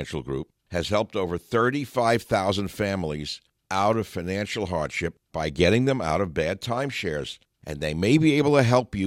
Group, has helped over 35,000 families out of financial hardship by getting them out of bad timeshares, and they may be able to help you